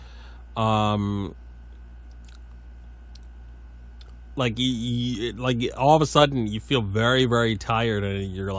um like you, like all of a sudden you feel very very tired and you're